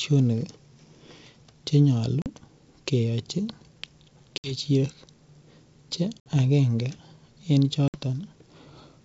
boisionik ih cheyache keyachi che agenge en choton ih ,